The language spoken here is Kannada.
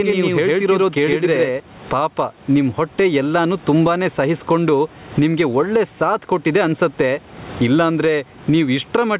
ಬಗ್ಗೆ ನೀವ್ ಹೇಳ್ತಿರೋದ್ ಕೇಳಿದ್ರೆ ಪಾಪ ನಿಮ್ ಹೊಟ್ಟೆ ಎಲ್ಲನೂ ತುಂಬಾನೇ ಸಹಿಸ್ಕೊಂಡು ನಿಮ್ಗೆ ಒಳ್ಳೆ ಸಾಥ್ ಕೊಟ್ಟಿದೆ ಅನ್ಸತ್ತೆ, ಇಲ್ಲಾಂದ್ರೆ ನೀವ್